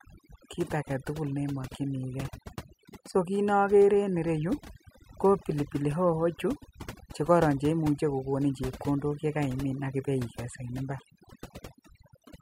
Kit agetugul nemakyinige. Sokitnokere en ireyu ko pilipili hoho chu chegororon che imuche kogonin chepkondok chekaimin ak ibaiges en imbar.